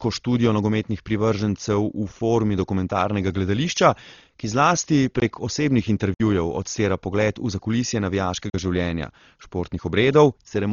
študijo nogometnih privržencev v formi dokumentarnega gledališča, ki zlasti prek osebnih intervjujev odstira pogled v zakulisje navijaškega življenja, športnih obredov,